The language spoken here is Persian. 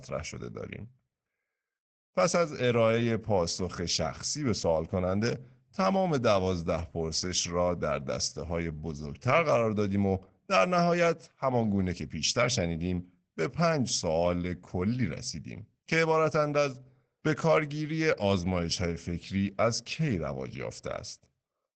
مطرح شده داریم. پس از ارائه پاسخ شخصی به سوال کننده تمام دوازده پرسش را در دسته های بزرگتر قرار دادیم و در نهایت همان گونه که پیشتر شنیدیم به پنج سوال کلی رسیدیم که عبارتند از به کارگیری آزمایش های فکری از کی رواج یافته است.